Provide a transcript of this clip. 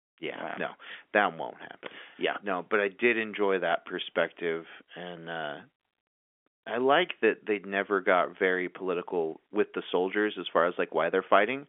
Yeah, wow. no, that won't happen. Yeah, no, but I did enjoy that perspective, and uh, I like that they never got very political with the soldiers as far as like why they're fighting.